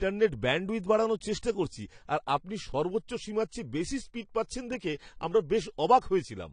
Internet bandwidth বাড়ানোর চেষ্টা করছি আর আপনি সর্বোচ্চ সীমার চেয়ে বেশি স্পীড পাচ্ছেন দেখে আমরা বেশ অবাক হয়েছিলাম।